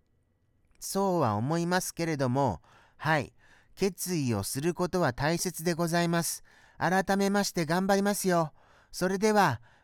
そうは思いますけれども、はい。決意をすることは大切でございます。改めまして頑張りますよ。それでは、